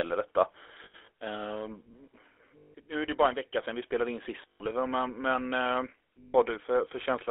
gäller detta. Ehm, nu är det ju bara en vecka sedan vi spelade in sist Oliver, men, eh, vad har du för, för känsla